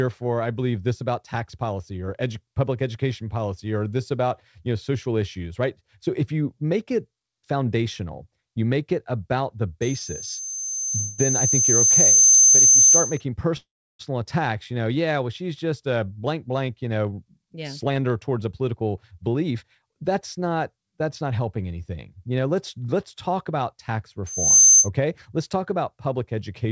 for, I believe this about tax policy or edu- public education policy or this about, you know, social issues, right? So if you make it foundational, you make it about the basis, then I think you're okay. But if you start making personal attacks, you know, yeah, well, she's just a blank, blank, you know, yeah. slander towards a political belief, that's not that's not helping anything. You know, let's let's talk about tax reform, okay? Let's talk about public education